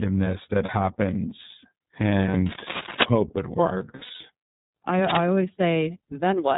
randomness that happens and hope it works. I, I always say, then what?